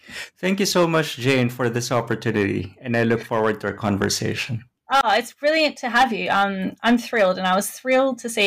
Thank you so much, Jane, for this opportunity, and I look forward to our conversation. Oh, it's brilliant to have you. Um, I'm thrilled, and I was thrilled to see